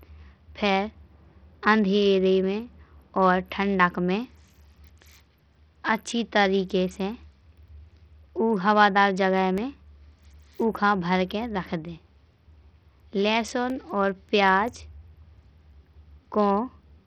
फिर अंधेरे में और ठंडक में अच्छी तरीके से ऊ हवादार जगह में उखा भर के रख दे। लहसुन और प्याज को